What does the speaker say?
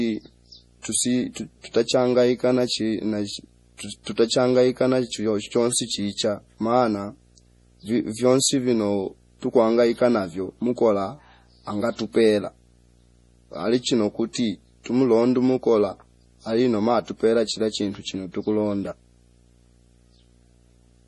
tusi tu- tuta changaikana chi nashi tutachangaika chiwoshi chonsi chicha maana vi- viyonsi vino tukwa anagika navyo mukola anga tupela alichino kuti tumlondu mu kola ainoma tupela chila chintu chino tukulonda